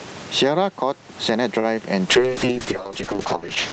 Syariah Court Sennett Drive and Trinity Theological College